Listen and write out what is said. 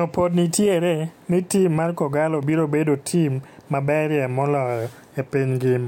pod nitiere nitim mar Kogallo biro bedo tim maberie maloyo e piny ngima.